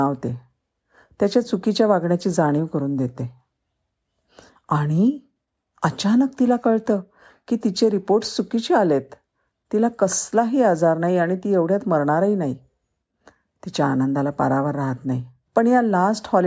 सुनावते त्याच्या चुकीच्या वागण्याची जाणीव करून देते आणि अचानक तिला कळतं की तिचे रिपोर्ट्स चुकीचे आलेत तिला कसलाही आजार नाही आणि ती एवढ्यात मरणारही नाही तिच्या आनंदाला पारावर राहत नाही पण या लास्ट